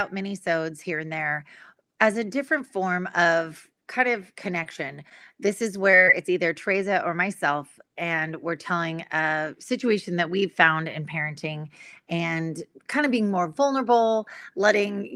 out mini sodes here and there as a different form of kind of connection. This is where it's either Teresa or myself, and we're telling a situation that we've found in parenting and kind of being more vulnerable, letting